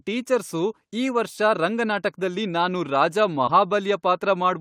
teachers ಈ ವರ್ಷ ರಂಗ ನಾಟಕ್ದಲ್ಲಿ ನಾನು ರಾಜ ಮಹಾಬಲಿಯ ಪಾತ್ರ